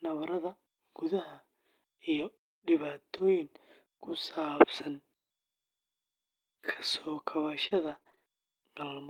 nabarrada gudaha, iyo dhibaatooyin ku saabsan ka soo kabashada dhalmada.